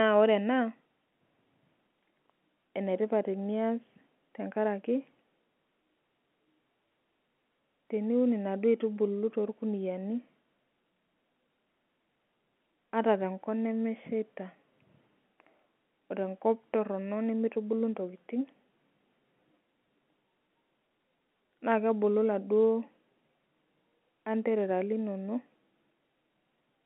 naa ore ena enetipat tenias tengaraki teniun inaduo aitubulu tolkuniyani ata tenkop nemeshaita, o tenkop torrono nemeitubulu ntokitin naakebulu laduo anterera linono